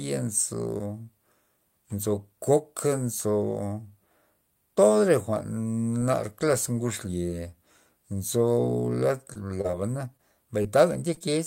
nzo, nzo koka nzo tod re jwa'n nar klas ngud xlye nzo lad laba na mbay taga ndyekey